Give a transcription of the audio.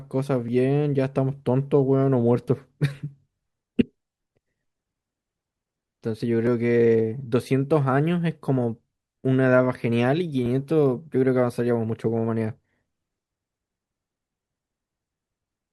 cosas bien ya estamos tontos, weón, o muertos. Entonces yo creo que 200 años es como una edad genial y 500 yo creo que avanzaríamos mucho como humanidad.